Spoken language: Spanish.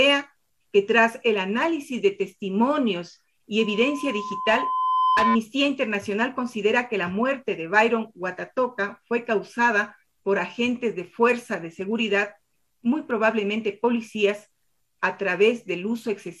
que tras el análisis de testimonios y evidencia digital, Amnistía Internacional considera que la muerte de Byron Huatatoca fue causada por agentes de fuerza de seguridad, muy probablemente policías, a través del uso excesivo